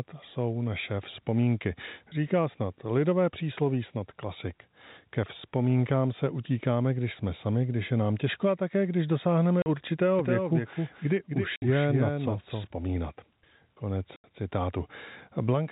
jsou naše vzpomínky. Říká snad lidové přísloví, snad klasik. Ke vzpomínkám se utíkáme, když jsme sami, když je nám těžko a také, když dosáhneme určitého věku, kdy už je na co vzpomínat. Konec citátu. Blanka